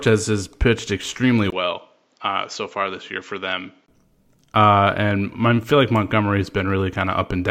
Cortes has pitched extremely well uh, so far this year for them, uh, and I feel like Montgomery's been really kind of up and